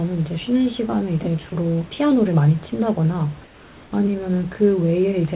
나는 이제 쉬는 시간에 이제 주로 피아노를 많이 친다거나 아니면은 그 외에 이제